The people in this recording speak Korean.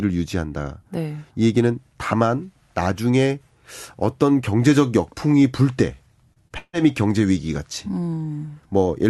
유지한다. 네. 이 얘기는 다만 나중에 어떤 경제적 역풍이 불 때 팬데믹 경제 위기 같이 음. 뭐 예를